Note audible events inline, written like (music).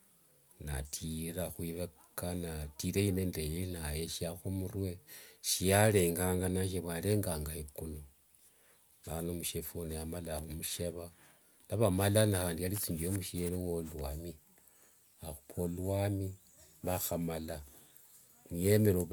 natiria khuveka natira eyi nende eyi nayeshia khumurwe shiarenganga (unintelligible) yarenganga ekulu nano mushevi uno niyamalanga khumsheva navamala ni khandi yarithingi yomushere uoluamiakhupa oluami vhakhamala niemere ovulation niemere